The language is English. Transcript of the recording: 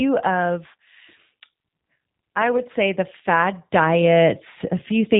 of I would say the fad diets, a few things